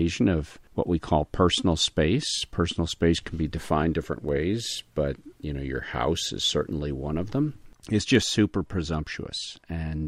of what we call personal space. Personal space can be defined different ways, but, you know, your house is certainly one of them it's just super presumptuous. And